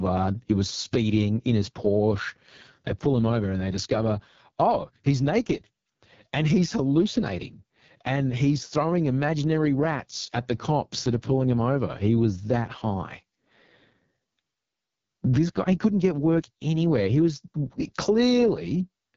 Boulevard. He was speeding in his Porsche. They pull him over and they discover, oh, he's naked and he's hallucinating and he's throwing imaginary rats at the cops that are pulling him over. He was that high. This guy, he couldn't get work anywhere. He was clearly,